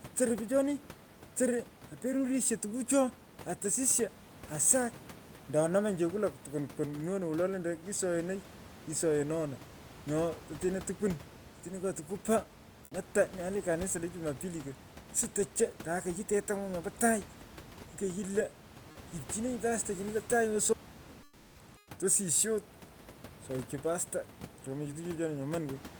pichoni. soro aperurisho tukuche. aa tosisyo. asak. ndo namanyi cheku lo chukwunkwun. mii ono wolo lendei lo kisoyonoi. kisoyono ono. Nyoo tetene tukwon. toteno nyo tukwu pa. ata nyae le kanisa ke chumapili ko. sitoy cho atae koyii tetang’u nyopo tai. nyini ko yii lo. yipchinonyi pasta chini po tai wo soychi. tosisyot. soychi pasta. koromochiyo chechoni nyaman ko.